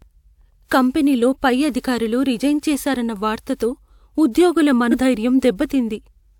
కంపెనీలో పై అధికారులు రిజైన్ చేసారన్న వార్తతో ఉద్యోగుల మనోధైర్యం దెబ్బతింది.